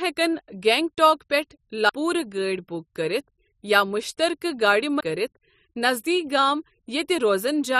ہٮ۪کن گینگ ٹوک پٮ۪ٹھٕ پوُرٕ گٲڑۍ بُک كٔرتھ یا مشترکہٕ گاڑِ كٔرِتھ ، نذدیٖک گام ییٚتہِ روزنہٕ جاے